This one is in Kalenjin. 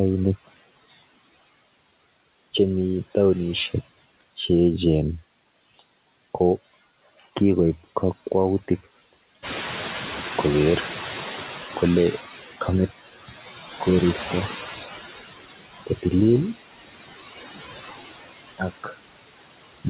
chemiten taonisiek cheechen ko kigoib kokwautik koker kole konget koristo kotilil ak